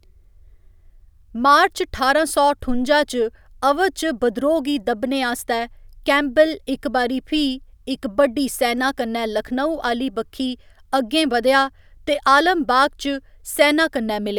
मार्च ठारां सौ ठुंजा च, अवध च बद्रोह गी दब्बने आस्तै कैंपबेल इक बारी फ्ही इक बड्डी सैना कन्नै लखनऊ आह्‌ली बक्खी अग्गें बधेआ ते आलमबाग च सैना कन्नै